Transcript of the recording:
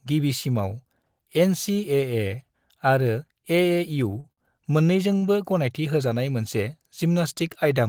गिबिसिमाव NCAA. आरो AAU मोन्नैजोंबो गनायथि होजानाय मोनसे जिम्नास्टिक